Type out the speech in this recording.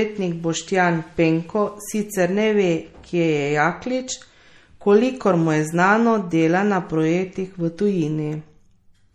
odvetnik Boštjan Penko sicer ne ve, kje je Jaklič, kolikor mu je znano, dela na projektih v tujini.